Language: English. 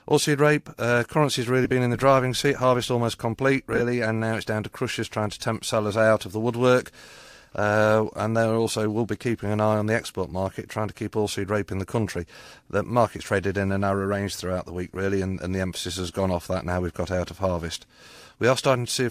Oilseed rape, uh, currency's really been in the driving seat, harvest almost complete, really, and now it's down to crushers trying to tempt sellers out of the woodwork. Uh, and they also will be keeping an eye on the export market, trying to keep all seed rape in the country. The market's traded in a narrow range throughout the week, really, and, and the emphasis has gone off that now we've got out of harvest. We are starting to see a